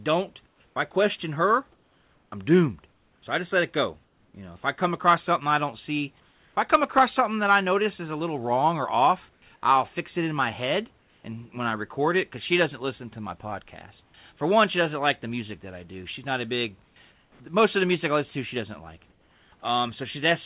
don't, if I question her, I'm doomed. So I just let it go. You know, if I come across something I don't see, if I come across something that I notice is a little wrong or off, I'll fix it in my head and when I record it because she doesn't listen to my podcast. For one, she doesn't like the music that I do. She's not a big most of the music I listen to she doesn't like. Um, so she that's